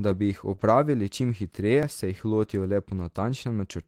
Da bi jih opravili čim hitreje, se jih lotijo le po natančnem